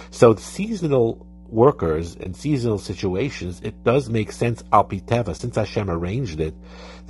So, seasonal workers and seasonal situations, it does make sense alpiteva, since Hashem arranged it,